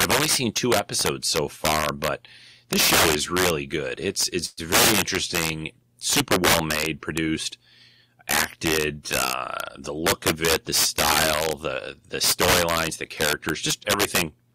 I've only seen two episodes so far, but this show is really good. It's it's very interesting, super well made, produced, acted. Uh, the look of it, the style, the the storylines, the characters, just everything,